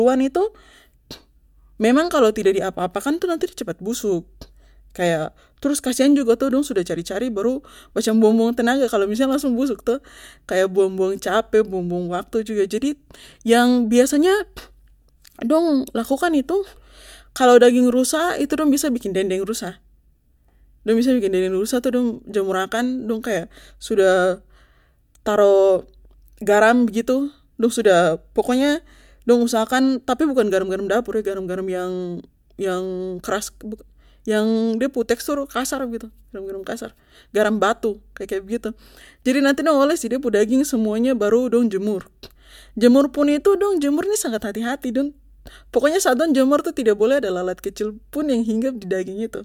buruan itu memang kalo tidak di apa apakan tuh nanti de cepat busuk kaya trus kasihan juga to dong su cari cari baru macam buang buang tenaga kalo misal langsung busuk toh kaya buang buang cape buang buang waktu juga jadi yang biasanya dong lakukan itu kalo daging rusa itu dong biasa bikin dendeng rusa dong biasa bikin dendeng rusa tuh dong jemur akan dong kaya sudah taro garam begitu dong sudah pokoknya dong usahakan tapi bukan garam garam dapur garam garam yang keras begitu yang de pu tekstur kasar begitu garam garam kasar garam batu kaya kaya begitu jadi nanti dong oles di de pu daging semuannya baru baru dong jemur jemur pun itu dong jemur ni sangat hati hati dong pokonya saat dong jemur tuh tidak ada boleh ada lalat kecilpun yang hinggap di daging itu